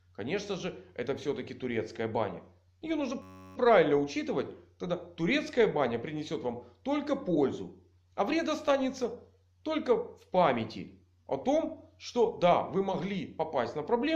конечно же, это все-таки турецкая баня. Ее нужно правильно учитывать, тогда турецкая баня принесет вам только пользу, а вред останется только в памяти о том, что да, вы могли попасть на проблему,